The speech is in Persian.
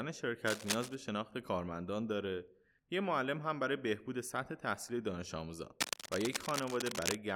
شرکت نیاز به شناخت کارمندان داره یه معلم هم برای بهبود سطح تحصیل دانش آموزان و یک خانواده برای گرم